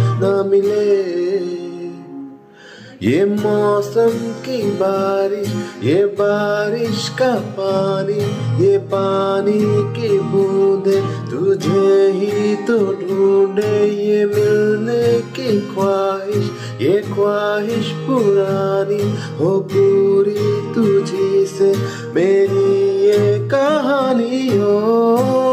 ना मिले ये मौसम की बारिश ये बारिश का पानी ये पानी की बूंदे तुझे ही तो ढूंढे ये मिलने की ख्वाहिश ये ख्वाहिश पुरानी हो पूरी तुझी से मेरी ये कहानी हो